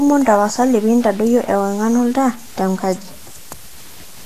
tapasali piintadoyio ewang'an oltaa te mkaji